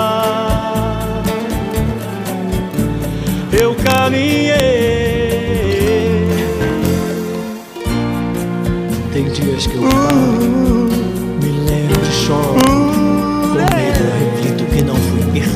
Eu caminhei Tem dias que eu paro Me lembro e choro Com medo eu reflito que não fui